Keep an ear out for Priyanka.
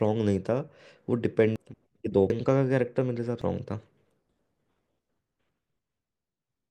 strong नहीं था वो डिपेंडेंट ये दो प्रियंका का कैरेक्टर मेरे हिसाब से स्ट्रांग था